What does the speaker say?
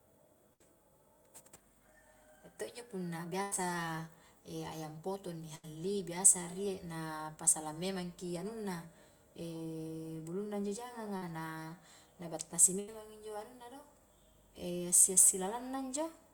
rie to injo punna biasa ayam potong ni halli biasa rie na pasalang memangki anunna bulunna injo jangang a, na-na battasi memang injo anunna do assi-assi lalangna injo,